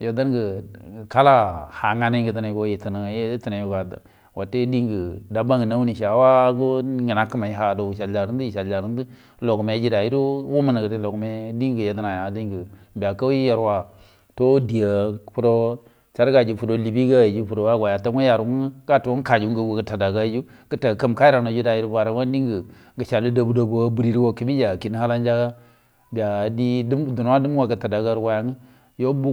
yo dangə kala ha nganay ngə dənay go yətənə, wate dien gə dabba ngə nawunə shawago diengə nakəmay ha yəcəalja ndaow wucəlja yəcəlje rə ngəndə logumə ay rə day guro wunənə gəre diengə yədəna ya, diengə yəruwa to dieya fudo chadga ayrə fudo libi gayrə fudo ago attaw ngwə yaru ngwə gatu ngwə kaju ngagu ga gəba tagu ayyu, gətəgə, kəm kayran ayrə dayyu yawwa diengə gəcəalay dabu dabu a bəri guəro kin hala nja bəa die dunowa ‘a dumu ga gətə tagə dugo yangwə